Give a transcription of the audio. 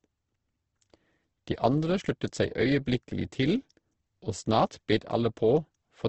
De andre sluttet seg øyeblikkelig til, og snart bet alle på,